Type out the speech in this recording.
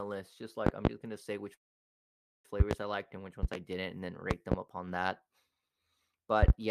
list, just like I'm just gonna say which flavors I liked and which ones I didn't, and then rate them upon that. But